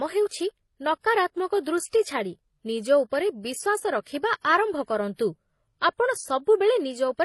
ହେଉଛି ନକାରାତ୍ମକ ଦୃଷ୍ଟି ଛାଡ଼ି ନିଜ ଉପରେ ବିଶ୍ୱାସ ରଖିବା ଆରମ୍ଭ କରନ୍ତୁ। ଆପଣ ସବୁବେଳେ ନିଜ ଉପରେ